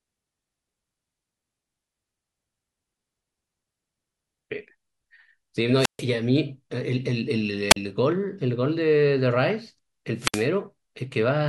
Sí, Sí, no, y a mí eh, el, el, el, el gol, el gol de, de Rice, el primero, el que va